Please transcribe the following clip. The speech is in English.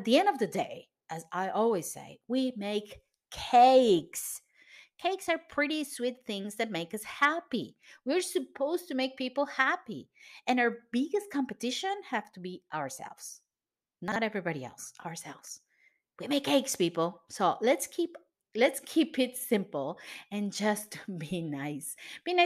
the end of the day as i always say we make cakes cakes are pretty sweet things that make us happy we're supposed to make people happy and our biggest competition have to be ourselves not everybody else ourselves we make cakes people so let's keep Let's keep it simple and just be nice. Be nice